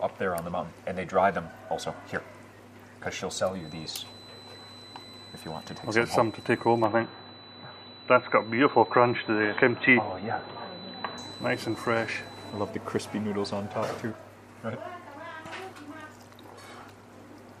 up there on the mountain, and they dry them also here, because she'll sell you these if you want to take. I'll some get home. some to take home, I think. That's got beautiful crunch to the kimchi. Oh yeah. Nice and fresh. I love the crispy noodles on top too. Right?